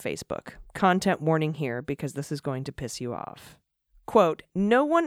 Facebook. Content warning here because this is going to piss you off. Quote, no one